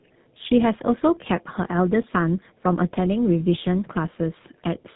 she has also kept her elder son from attending revision classes at